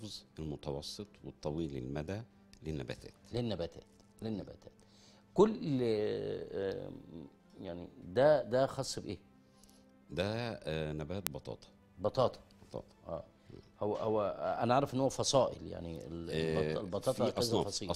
المتوسط والطويل المدى للنباتات للنباتات للنباتات كل آه يعني ده ده خاص بايه ده آه نبات بطاطا بطاطا بطاطا اه هو هو انا عارف ان هو فصائل يعني آه، البطاطا في اصناف فصيل.